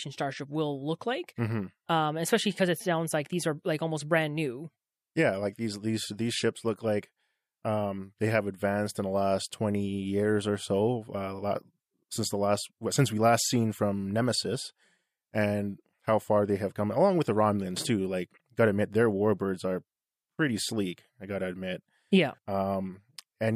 starship will look like mm-hmm. um especially because it sounds like these are like almost brand new yeah like these these these ships look like um they have advanced in the last 20 years or so uh, a lot since the last since we last seen from nemesis and how far they have come along with the romulans too like gotta admit their warbirds are pretty sleek i gotta admit yeah um and